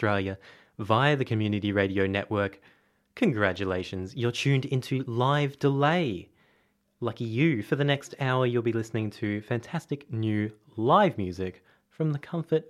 Australia via the Community Radio Network. Congratulations, you're tuned into Live Delay. Lucky you, for the next hour, you'll be listening to fantastic new live music from the comfort